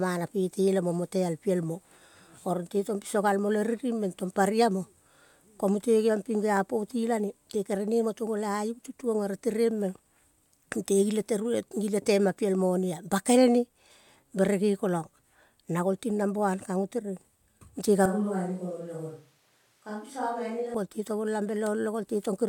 mana pe telemo mote al piel mo. Oro nte tong piso galmo le riring meng tong pari amo. Ko mote geong ping geapoti lane. Te kere nemo tongo la aingu tutuong ere meng mute gile te gile tema pielmo ne. Bakeline bere gekolang. Nagol ting nomba van kango tereng mute ka gulo galne gonong le gol. Ka bisoma ane le gol. Te tovolambe leong le gol te tong